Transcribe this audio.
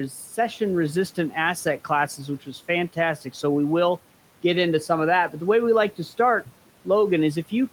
recession resistant asset classes, which was fantastic. So we will get into some of that. But the way we like to start, Logan, is if you